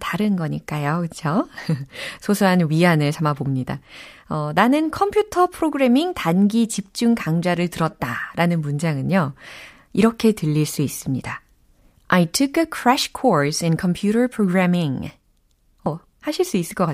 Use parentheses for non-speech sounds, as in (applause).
다른 거니까요. 그쵸? (laughs) 소소한 위안을 삼아 봅니다. 어, 나는 컴퓨터 프로그래밍 단기 집중 강좌를 들었다. 라는 문장은요. 이렇게 들릴 수 있습니다. I took a crash course in computer programming. 오! 하실 수 있을 것